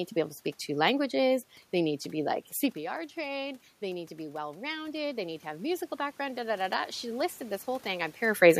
to be able to speak two languages. They need to be like CPR trained. They need to be well rounded. They need to have musical background. Da, da, da, da. She listed this whole thing. I'm paraphrasing,